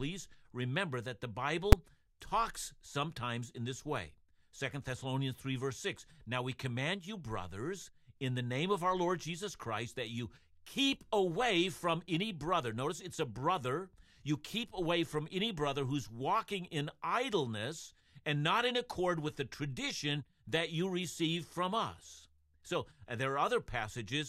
please remember that the Bible talks sometimes in this way. 2 Thessalonians 3, verse 6. Now we command you, brothers, in the name of our Lord Jesus Christ, that you keep away from any brother. Notice it's a brother. You keep away from any brother who's walking in idleness and not in accord with the tradition that you receive from us. So uh, there are other passages